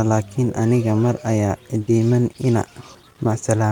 laakin aniga mar aya iidiman ina macasalameyo